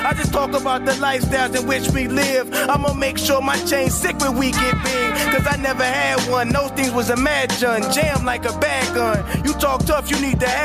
I just talk about the lifestyles in which we live. I'ma make sure my chain sick when we get big. Cause I never had one. Those things was imagined. Jam like a bad gun. You talk tough, you need to